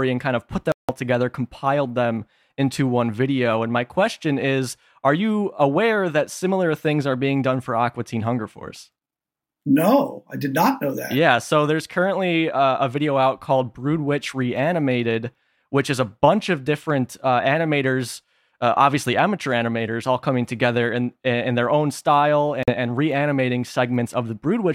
and kind of put them together, compiled them into one video. And my question is, are you aware that similar things are being done for Aqua Teen Hunger Force? No, I did not know that. Yeah, so there's currently uh, a video out called Broodwich Reanimated, which is a bunch of different uh, animators, uh, obviously amateur animators, all coming together in in their own style and, and reanimating segments of the Broodwich